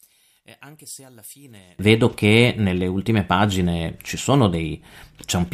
eh, anche se alla fine vedo che nelle ultime pagine ci sono dei, c'è un